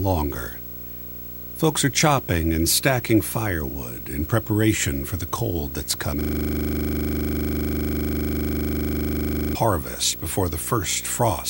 longer. Folks are chopping and stacking firewood in preparation for the cold that's coming. harvest before the first frost